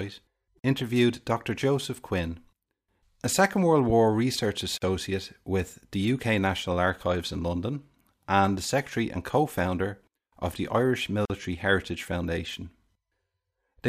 interviewed Dr. Joseph Quinn, a Second World War research associate with the UK National Archives in London and the secretary and co founder of the Irish Military Heritage Foundation. They